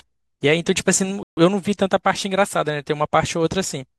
E aí, então, tipo assim, eu não vi tanta parte engraçada, né? Tem uma parte ou outra assim.